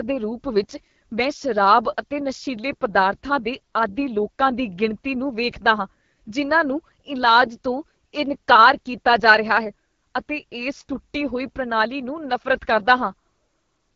ਦੇ ਰੂਪ ਵਿੱਚ, ਮੈਂ ਸ਼ਰਾਬ ਅਤੇ ਨਸ਼ੀਲੇ ਪਦਾਰਥਾਂ ਦੇ ਆਦੀ ਲੋਕਾਂ ਦੀ ਗਿਣਤੀ ਨੂੰ ਵੇਖਦਾ ਹਾਂ ਜਿਨ੍ਹਾਂ ਨੂੰ ਇਲਾਜ ਤੋਂ ਇਨਕਾਰ ਕੀਤਾ ਜਾ ਰਿਹਾ ਹੈ ਅਤੇ ਇਸ ਟੁੱਟੀ ਹੋਈ ਪ੍ਰਣਾਲੀ ਨੂੰ ਨਫ਼ਰਤ ਕਰਦਾ ਹਾਂ।